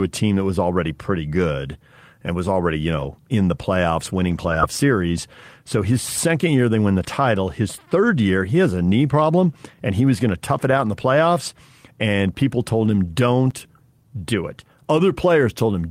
a team that was already pretty good and was already, you know, in the playoffs, winning playoff series. So his second year, they win the title. His third year, he has a knee problem and he was going to tough it out in the playoffs. And people told him, don't do it. Other players told him,